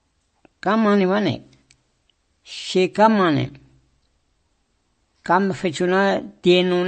kámanibáne̱ xi kámane̱ káfechuná tienuné,